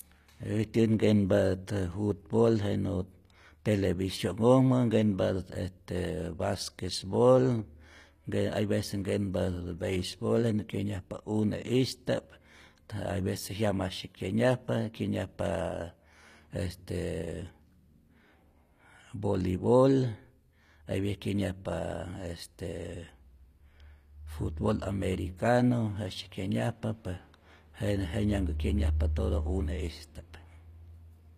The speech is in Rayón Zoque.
Äjtyät nkenpatät je jutbol jenä television'ojmä, nkenpatät este basquesbol, hay vece nkenpatä beisbol jenä kyenyajpa une'ista'p, hay vece jyamasye kyenyajpa, kyenyajp estee bolibol, hay vece kyenyajpa este futbol americanu, jejtzye kyenyajpa pues jete jenyanhkä kyenyajpa todo une'ista'p.